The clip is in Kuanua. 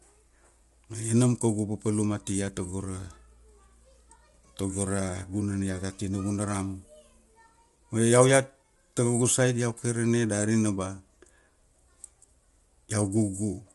Ma ia nam kaugu papalum ati iat togo ra, togo ra, gunan iat ati Navunaram. Ma iau iat ta kaugu sait iau kairane dari na ba, iau gugu.